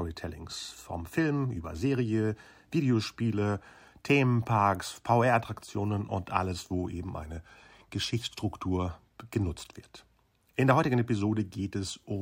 Storytellings, vom Film über Serie, Videospiele, Themenparks, VR-Attraktionen und alles, wo eben eine Geschichtsstruktur genutzt wird. In der heutigen Episode geht es um